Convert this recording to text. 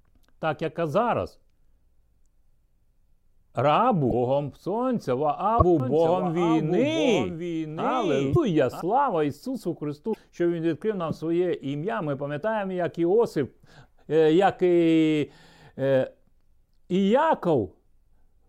так як зараз. Ра був богом сонця, Ваал був богом війни. Алелуя! Слава Ісусу Христу, що Він відкрив нам своє ім'я. Ми пам'ятаємо, як Іосип, е, як і, е, і Яков